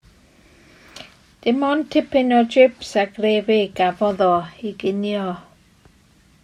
Dim ond tipyn i jips a grefi gafodd o i ginio.